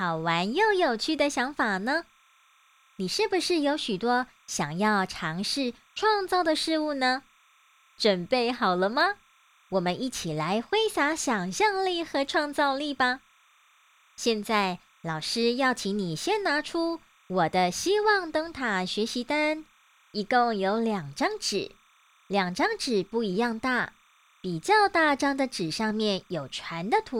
好玩又有趣的想法呢？你是不是有许多想要尝试创造的事物呢？准备好了吗？我们一起来挥洒想象力和创造力吧！现在，老师要请你先拿出我的希望灯塔学习单，一共有两张纸，两张纸不一样大。比较大张的纸上面有船的图